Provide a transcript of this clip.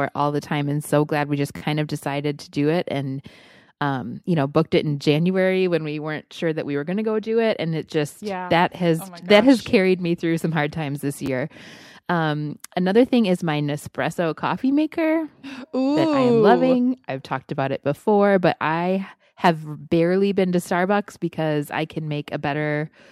it all the time and so glad we just kind of decided to do it and um, you know, booked it in January when we weren't sure that we were going to go do it and it just yeah. that has oh that has carried me through some hard times this year. Um, another thing is my Nespresso coffee maker Ooh. that I am loving. I've talked about it before, but I have barely been to Starbucks because I can make a better